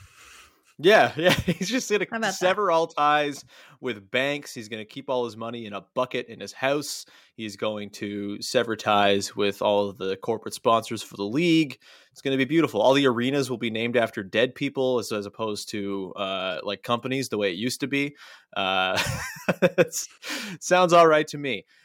Yeah, yeah. He's just going to sever that? all ties with banks. He's going to keep all his money in a bucket in his house. He's going to sever ties with all of the corporate sponsors for the league. It's going to be beautiful. All the arenas will be named after dead people as, as opposed to uh, like companies the way it used to be. Uh, sounds all right to me.